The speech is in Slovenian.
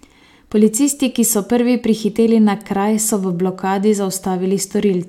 Policisti, ki so prvi prihiteli na kraj, so v blokadi zaustavili storilca.